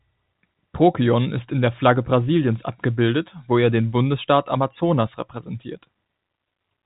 Prokyon ist in der Flagge Brasiliens abgebildet, wo er den Bundesstaat Amazonas repräsentiert.